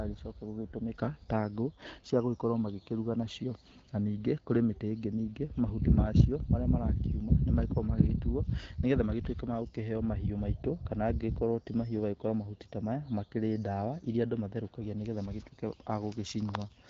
ĩgagĩcoka gũgĩtũmĩka ta ngũ cia gũgĩkorwo magĩkĩruga nacio. Na ningĩ kwĩ mĩtĩ ingĩ ningĩ mahuti macio marĩa marakiuma nĩ makoragwo magĩgĩtuo nĩ getha magĩtuĩke magũkĩheo mahiũ maitũ. Kana angĩgĩkorwo ti mahiũ ũgagĩkora mahuti ta maya nĩ makĩrĩ ndawa iria andũ matherũkagia nĩ getha magĩtuĩke agũgĩcinyua.